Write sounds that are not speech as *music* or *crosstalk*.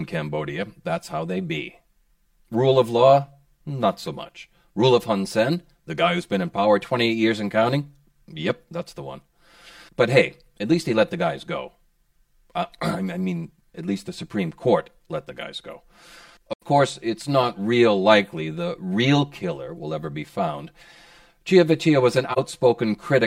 Cambodia. That's how they be. Rule of law? Not so much. Rule of Hun Sen? The guy who's been in power 28 years and counting? Yep, that's the one. But hey, at least he let the guys go. Uh, *clears throat* I mean, at least the Supreme Court let the guys go. Of course, it's not real likely the real killer will ever be found. Chia Vichia was an outspoken critic